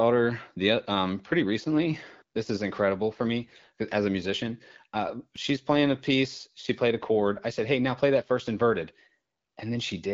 daughter, the um, pretty recently, this is incredible for me as a musician. Uh, she's playing a piece. She played a chord. I said, "Hey, now play that first inverted," and then she